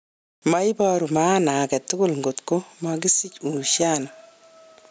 Maiboru maana age tugul ngot ko makisich uhusiano.